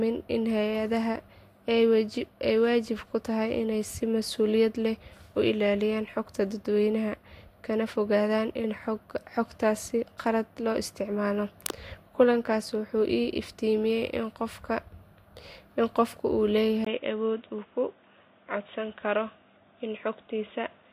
in hay’adaha ay waajib ku tahay inay si masuuliyad leh u ilaaliyaan xogta dadweynaha kana fogaadaan in xogtaas si khaldan loo isticmaalo. Kulankaas wuxuu ii iftiimiyay in qofku uu leeyahay awood uu ku codsan karo in xogtiisa